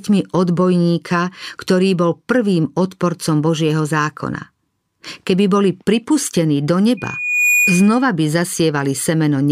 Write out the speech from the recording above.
deťmi odbojníka, ktorý bol prvým odporcom Božieho zákona. Keby boli pripustení do neba, znova by zasievali semeno